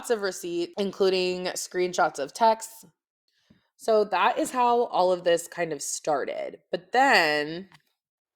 of receipts, including screenshots of texts, so that is how all of this kind of started. But then